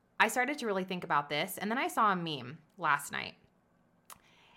I started to really think about this, and then I saw a meme last night,